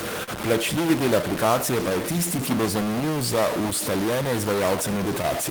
Plačljivi del aplikacije pa je tisti, ki bo zanimiv za ustaljene izvajalce meditacije.